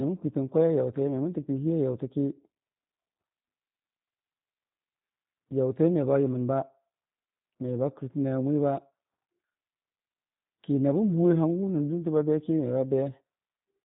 memən kwiitən kwai a yaʊtee, me mən təktən hii a yaʊtə ki, yaʊte meb yəməm, meba kɨrtəne wa n'mwi. ki na bə buwe hangʊ nən duntə mo abe ki mebabee